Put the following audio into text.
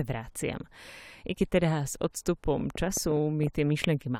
vraciam. I keď teda s odstupom času mi tie myšlienky